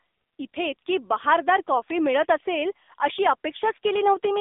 इथे इतकी बहारदार कॉफी मिळत असेल अशी अपेक्षाच केली नव्हती मी